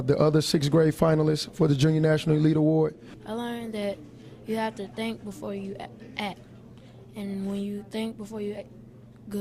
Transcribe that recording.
the other sixth grade finalists for the Junior National Elite Award. I learned that you have to think before you act. And when you think before you act, good